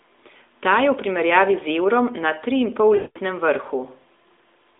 Ta je v primerjavi z evrom na triinpolletnem vrhu.